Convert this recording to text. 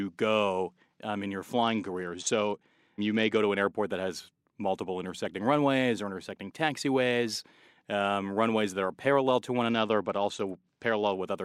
you go um, in your flying career. So you may go to an airport that has multiple intersecting runways or intersecting taxiways um, runways that are parallel to one another, but also parallel with other